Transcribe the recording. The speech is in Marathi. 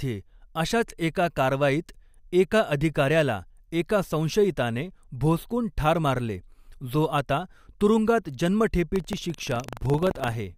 अशाच एका कारवाईत एका अधिकाऱ्याला एका संशयिताने भोसकून ठार मारले, जो आता तुरुंगात जन्मठेपेची शिक्षा भोगत आहे.